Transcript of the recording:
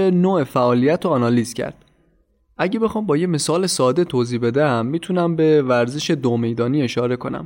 نوع فعالیت رو آنالیز کرد اگه بخوام با یه مثال ساده توضیح بدم میتونم به ورزش دو میدانی اشاره کنم